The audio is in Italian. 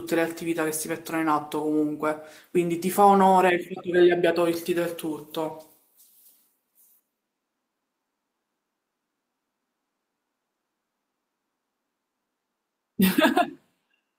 tutte le attività che si mettono in atto comunque, quindi ti fa onore il fatto che li abbia tolti del tutto. Ci